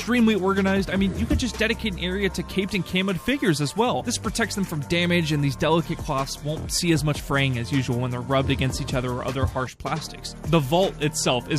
extremely organized. I mean, you could just dedicate an area to caped and camoed figures as well. This protects them from damage and these delicate cloths won't see as much fraying as usual when they're rubbed against each other or other harsh plastics. The vault itself